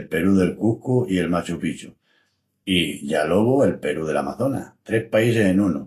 Perú de Cuscu i el Machu Picchu. I ya alogu el Perú del Amazonas. Tres paísis en unu,